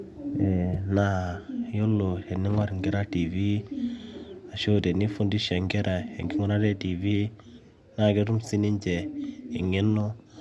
eh naa yiolo tening'orr inkera tv ashu tenifundisha inkera enking'urata etv naa ketum sininche eng'eno